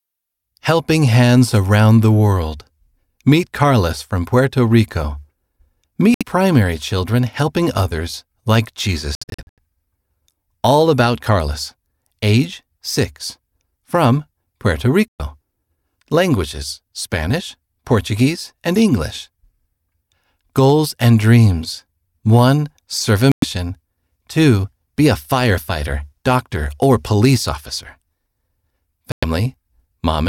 Helping Hands Around the World. Meet Carlos from Puerto Rico. Meet primary children helping others like Jesus did. All about Carlos, age 6, from Puerto Rico. Languages Spanish, Portuguese, and English. Goals and dreams 1. Serve a mission. 2. Be a firefighter, doctor, or police officer. Family mom